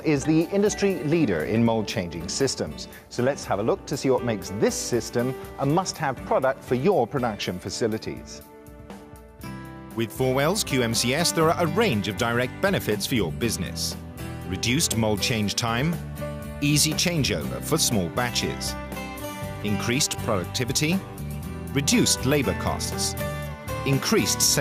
is the industry leader in mold changing systems, so let's have a look to see what makes this system a must-have product for your production facilities. With Forwell's QMCS there are a range of direct benefits for your business reduced mold change time, easy changeover for small batches, increased productivity, reduced labor costs, increased